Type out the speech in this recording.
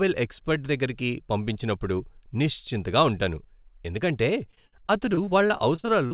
expert దగ్గరకి పంపించినప్పుడు నిశ్చింతగా ఉంటాను ఎందుకంటే అతడు వాళ్ళ అవసరాలు